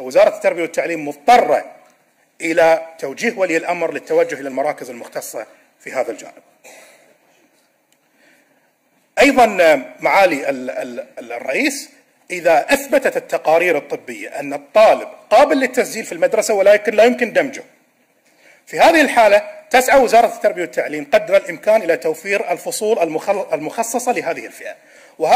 فوزارة التربية والتعليم مضطرة إلى توجيه ولي الأمر للتوجه إلى المراكز المختصة في هذا الجانب ايضا آه، معالي الرئيس إذا أثبتت التقارير الطبية أن الطالب قابل للتسجيل في المدرسة ولكن لا يمكن دمجه في هذه الحالة تسعى وزارة التربية والتعليم قدر الإمكان إلى توفير الفصول المخصصة لهذه الفئة